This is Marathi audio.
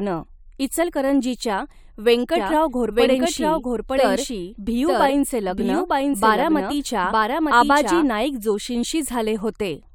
लग्न इचलकरंजीच्या वेंकटराव घोरपडेंशी, तर भिऊबाईंचे लग्न बारामतीच्या आबाजी नाईक जोशींशी झाले होते.